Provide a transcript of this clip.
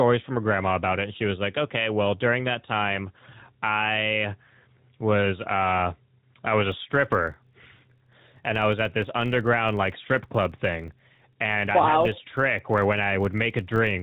stories from her grandma about it. She was like, okay, well during that time, I was uh, I was a stripper, and I was at this underground like strip club thing, and wow. I had this trick where when I would make a drink,